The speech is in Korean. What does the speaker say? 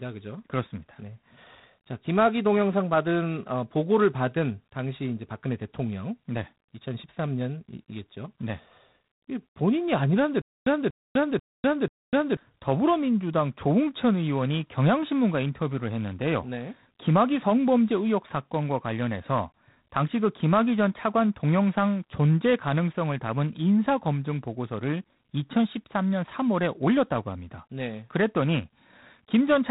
그죠? 그렇습니다. 네. 자, 김학의 동영상 받은 어, 보고를 받은 당시 이제 박근혜 대통령 네. 2013년이겠죠. 네. 본인이 아니라는데 더불어민주당 조홍천 의원이 경향신문과 인터뷰를 했는데요. 네. 김학의 성범죄 의혹 사건과 관련해서 당시 그 김학의 전 차관 동영상 존재 가능성을 담은 인사 검증 보고서를 2013년 3월에 올렸다고 합니다. 네. 그랬더니 김 전